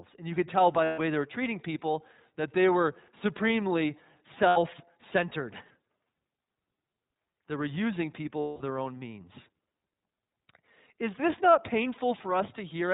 And you could tell by way they were treating people that they were supremely self centered. They were using people their own means. Is this not painful for us to hear